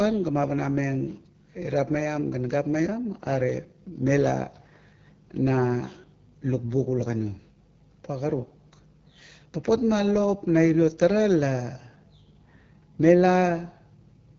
lukuan ga mavanameng, irap maiam, ga nagap maiam are mela na lukbuk ula ganu. Pa karuk, papot ma lop na iriro tara la mela